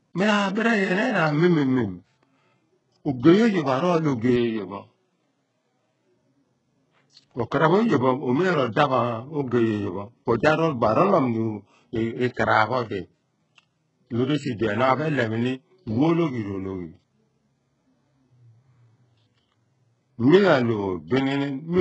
miraa beeri ghighan enaan mimimim nio ogey o ye pho a rool li ogey oye okaraph oye pho omeera odap oh gey oye pho odi a rolom ni ikaraphe di loor esi di enaan pho elem ni uwo loghi rodoghi miraloor bin ni nim meo